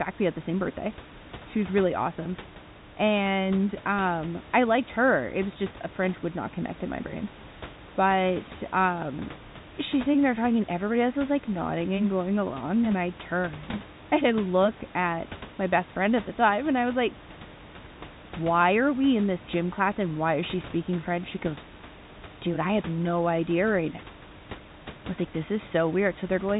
fact: we had the same birthday. She was really awesome, and um, I liked her. It was just a uh, French would not connect in my brain, but um, she's sitting there talking, and everybody else is like nodding and going along, and I turn and look at my best friend at the time. And I was like, why are we in this gym class and why is she speaking French? She goes, dude, I have no idea right now. I was like, this is so weird. So they're going